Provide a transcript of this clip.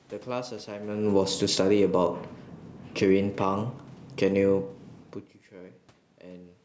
The class assignment was to study about Jernnine Pang Janil Puthucheary and